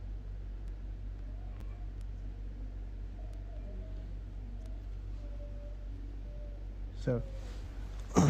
so